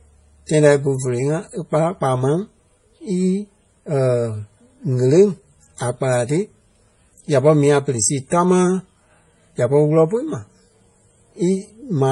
tãi ta í bú fólo ŋa e kpala kpaa máŋ í ŋ̀éleŋ a kpala tí ya pɔri mii a pere sii tamaa. Ya pɔri wúlɔ pui ma ímaa